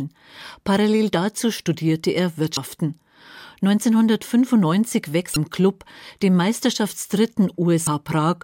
Parallel dazu studierte er Wirtschaftswissenschaften. 1995 wechselte seinem Club, dem Meisterschaftsdritten USK Prag,